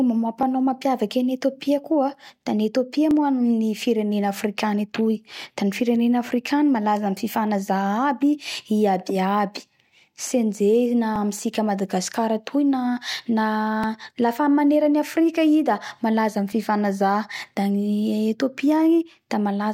fomba amampanao mapiavaky an'i Ethopia koa da ny Ethopia moa ny firenena afrikany atoy da ny firenena afrikany malaza amy fifanaja aby i aby aby tsy anjehy na amy tsika Madagascar atoy na na lafa manera ny afrika i da malaza amy fifanaja da ny ethopia agny da malaza